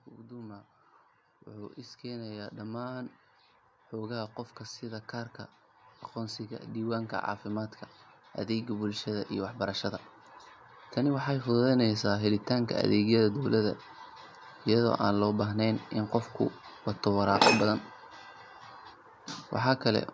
Huduma wuxuu isu keenayaa dhammaan xogaha qofka sida kaarka aqoonsiga, diiwaanka caafimaadka, adeegyada bulshada iyo waxbarasho. Tani waxay fududeyneysaa helitaanka adeegyada dowladda iyadoo aan loo baahnayn in qofku wato waraaqo badan. Waxa kale oo